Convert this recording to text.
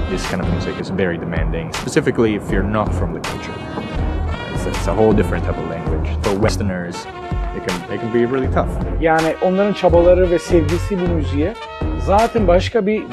This kind of music is very demanding, specifically if you're not from the culture. Uh, it's, it's, a whole different type of language. For Westerners, It can, it can be really tough. Yani onların çabaları ve sevgisi bu müziğe zaten başka bir